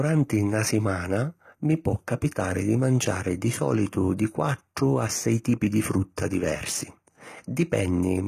Duranti na simana mi po capitari di manciari di sòlitu di quattru a sei tipi di frutta diversi; dipenni